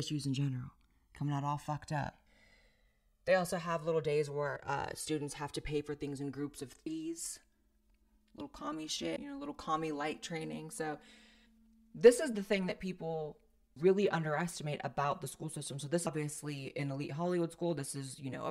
issues in general, coming out all fucked up? They also have little days where uh, students have to pay for things in groups of threes, little commie shit, you know, little commie light training. So, this is the thing that people really underestimate about the school system. So this obviously an elite Hollywood school. This is, you know, a